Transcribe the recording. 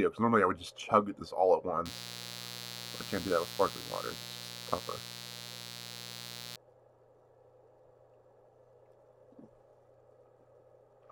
because normally I would just chug this all at once. But I can't do that with sparkling waters. It's just tougher.